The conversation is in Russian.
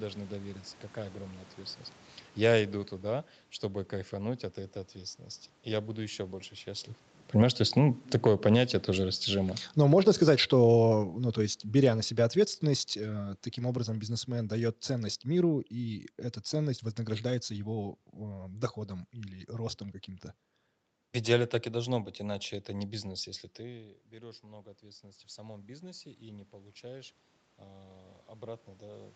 должны довериться. Какая огромная ответственность. Я иду туда, чтобы кайфануть от этой ответственности. Я буду еще больше счастлив. Понимаешь, то есть, ну, такое понятие тоже растяжимо. Но можно сказать, что, ну, то есть, беря на себя ответственность, э, таким образом бизнесмен дает ценность миру, и эта ценность вознаграждается его э, доходом или ростом каким-то. В идеале так и должно быть, иначе это не бизнес, если ты берешь много ответственности в самом бизнесе и не получаешь а, обратное, да,